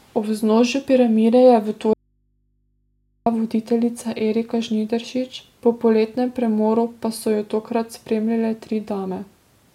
Ob vznožju Piramide je v torek voditeljica Erika Žnidaršič, po poletnem premoru pa so jo tokrat spremljale tri dame.